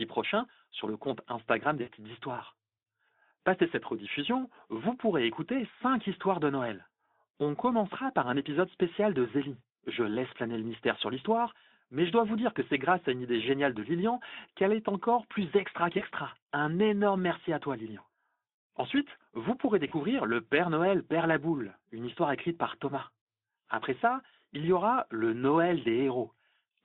prochain sur le compte Instagram des petites histoires. Passé cette rediffusion, vous pourrez écouter 5 histoires de Noël. On commencera par un épisode spécial de Zélie. Je laisse planer le mystère sur l'histoire, mais je dois vous dire que c'est grâce à une idée géniale de Lilian qu'elle est encore plus extra qu'extra. Un énorme merci à toi Lilian. Ensuite, vous pourrez découvrir Le Père Noël, Père la Boule, une histoire écrite par Thomas. Après ça, il y aura le Noël des héros.